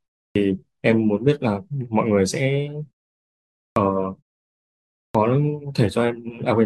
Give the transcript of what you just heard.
thì em muốn biết là mọi người sẽ ờ, có thể cho em à quên